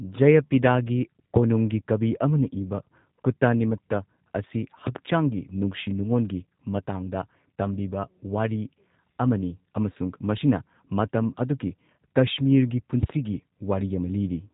ꯖꯌꯄꯤꯗꯥꯒꯤ ꯀꯣꯅꯨꯡꯒꯤ ꯀꯕꯤ ꯑꯃꯅ ꯏꯕ ꯀꯨꯠꯇꯥꯅꯤꯃꯇ ꯑꯁꯤ ꯍꯛꯆꯥꯡꯒꯤ ꯅꯨꯡꯁꯤ ꯅꯨꯡꯑꯣꯟꯒꯤ ꯃꯇꯥꯡꯗ ꯇꯝꯕꯤꯕ ꯋꯥꯔꯤ ꯑꯃꯅꯤ ꯑꯃꯁꯨꯡ ꯃꯁꯤꯅ ꯃꯇꯝ ꯑꯗꯨꯒꯤ ꯀꯁꯃꯤꯔꯒꯤ ꯄꯨꯟꯁꯤꯒꯤ ꯋꯥꯔꯤ ꯑꯃ ꯂꯤꯔꯤ꯫